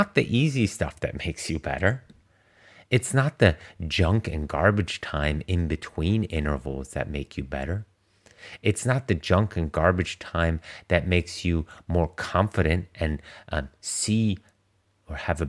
not the easy stuff that makes you better. It's not the junk and garbage time in between intervals that make you better. It's not the junk and garbage time that makes you more confident and um, see or have a